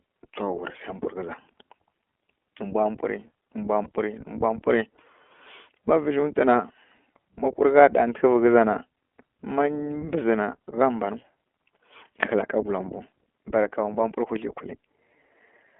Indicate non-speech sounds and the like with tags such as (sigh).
to wurǝ sai mpurǝ ghǝza. Nǝ mbwa mpurǝ, nǝ mbwa mpurǝ, nǝ mbwa mpurǝ. Má vǝzhi ntu na ma hurǝ gha ɗantǝghǝvǝ ghǝzǝ na (hesitation) mbǝzǝ na gha mbanǝw kǝla kagula mbu. Barika wa mbwa mpurǝ hwi thyi kulǝ.